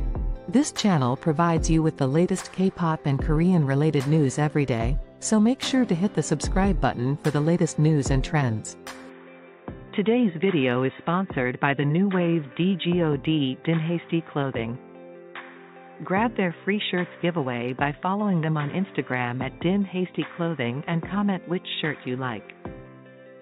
This channel provides you with the latest K-pop and Korean-related news every day, so make sure to hit the subscribe button for the latest news and trends. Today's video is sponsored by the new wave DGOD Dinhasty Clothing. Grab their free shirts giveaway by following them on Instagram at Dinhasty Clothing and comment which shirt you like.